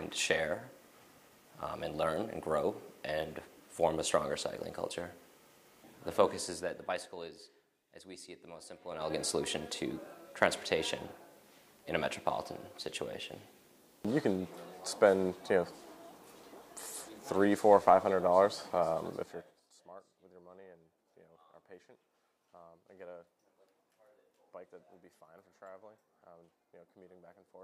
share um, and learn and grow and form a stronger cycling culture. The focus is that the bicycle is, as we see it, the most simple and elegant solution to transportation in a metropolitan situation. You can spend, you know, three, four, five hundred dollars um, if you're smart with your money and you know are patient, um, and get a bike that will be fine for traveling, um, you know, commuting back and forth.